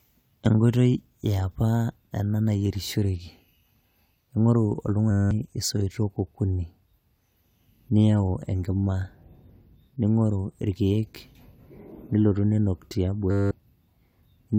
enkoitoi yiapa ena nayierishoreki ing'oru oltung'ani isoitok okuni niyau enkima ning'oru irkeek nilotu ninok tiabori